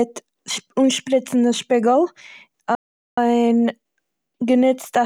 מיט ש- אנשפריצן די שפיגל, א- און גענוצט א